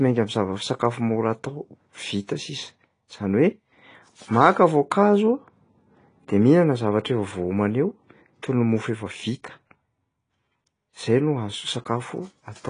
miainga am'zava- sakafo mora atao, vita sisa. Zany hoe maka voankazo de mihinana zavatra efa voaomana eo toy ny mofo efa vita. Zay no azo sakafo atao